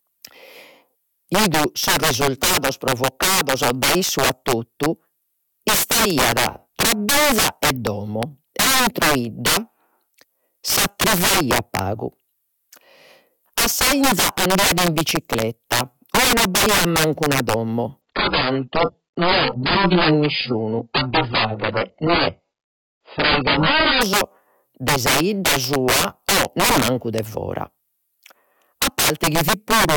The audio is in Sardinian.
'idu sos risultados provocados dai issu a totu, istaiat tra binza e domo e intro 'idda pagu. A sa 'inza andaiat in bicicletta, ue no b'aiat mancu una domo ca tantu no b'andaiat nisciunu a bi faghere, nè fraigamuros de sa 'idda sua o nemmancu de fora. A parte chi fit puru